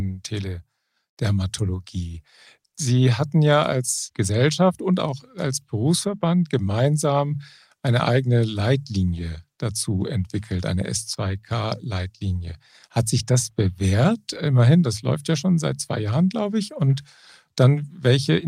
von Teledermatologie. Sie hatten ja als Gesellschaft und auch als Berufsverband gemeinsam eine eigene Leitlinie dazu entwickelt, eine S2K-Leitlinie. Hat sich das bewährt? Immerhin, das läuft ja schon seit zwei Jahren, glaube ich. Und dann, welche